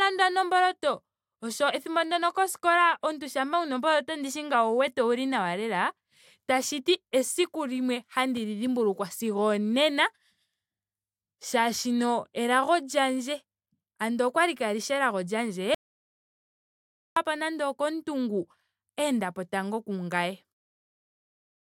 landwa nomboloto. molwaashoka ethimbo ndyoka koskola. omuntu shampa wuna omboloto ndishi ngawo owu wete ouli nawa lela. tashiti esiku limwe handili dhimbulukwa sigo onena. molwaashoka elago lyandje. Andola okwali lyaashi elago lyandje. toolwapo nando okomuntu ngu eendapo tango kungaye.